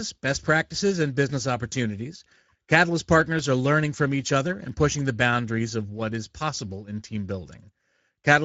best practices, and business opportunities. Catalyst partners are learning from each other and pushing the boundaries of what is possible in team building. Catalyst